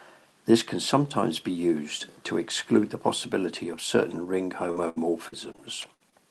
This can sometimes be used to exclude the possibility of certain ring homomorphisms.